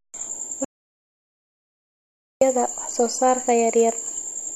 ganacsiyada wax soo saarka yar yar.